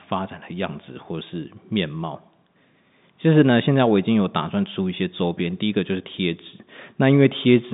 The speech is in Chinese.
发展的样子或是面貌。其实呢，现在我已经有打算出一些周边，第一个就是贴纸。那因为贴纸